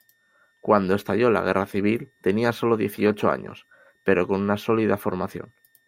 Cuando estalló la Guerra Civil tenía solo dieciocho años, pero con una sólida formación.